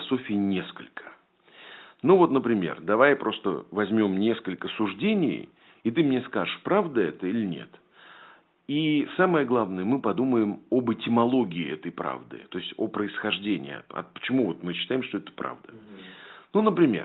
философии несколько. Ну вот, например, давай просто возьмем несколько суждений, и ты мне скажешь, правда это или нет. И самое главное, мы подумаем об этимологии этой правды, то есть о происхождении, от почему вот мы считаем, что это правда. Ну, например,